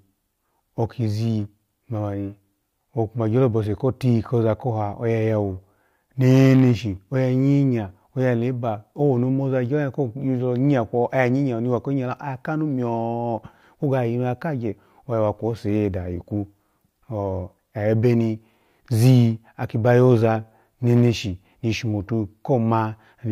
oki zi owoni obose kolabo koza hoha oya yawo yawo neneshi, oya oki ya nyi nya, oya laba owoni omuza kohoha oya kanu myo, olanu ni wako nyinya oya nyinya ya zokwu kwe seida a oh webani zi aki bayoza ni shomotu ko ma ni